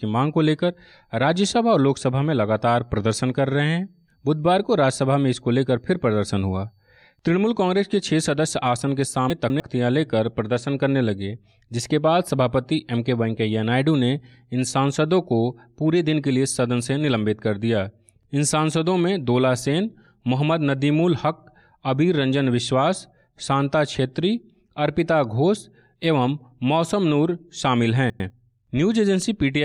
की मांग को लेकर राज्यसभा और लोकसभा में लगातार प्रदर्शन कर रहे हैं बुधवार को राज्यसभा में इसको लेकर फिर प्रदर्शन हुआ तृणमूल कांग्रेस के छह सदस्य आसन के सामने तख्तियां लेकर प्रदर्शन करने लगे जिसके बाद सभापति एम के वेंकैया नायडू ने इन सांसदों को पूरे दिन के लिए सदन से निलंबित कर दिया इन सांसदों में दोला सेन मोहम्मद नदीमुल हक अबीर रंजन विश्वास शांता छेत्री अर्पिता घोष एवं मौसम नूर शामिल हैं न्यूज एजेंसी पीटीआई